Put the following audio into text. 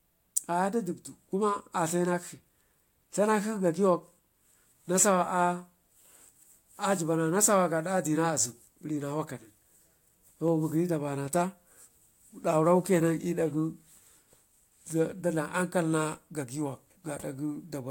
dibdu kuma dlayin gara dlanakshin gagə wak nasawa a jiba na nasawa a jibana nasawa har adina azem re nawaka nen to mugəyi da banata daurau ke nen i'dak gən da dlam ankal na na gagəwak gaada gen da